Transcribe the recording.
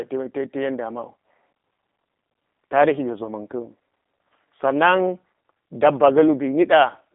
ta yen dama. Tarihi ga̱ ʒoma̱n kawu sannan dabba ga̱ luɓi nida